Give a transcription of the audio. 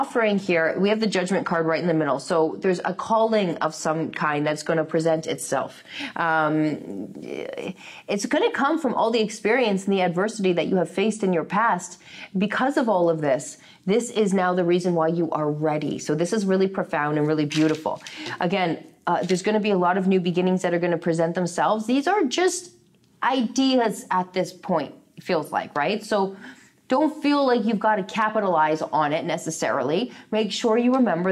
offering here, we have the Judgment card right in the middle. So there's a calling of some kind that's going to present itself. Um, it's going to come from all the experience and the adversity that you have faced in your past because of all of this. This is now the reason why you are ready. So this is really profound and really beautiful. Again, uh, there's going to be a lot of new beginnings that are going to present themselves. These are just ideas at this point, feels like, right? So don't feel like you've got to capitalize on it necessarily. Make sure you remember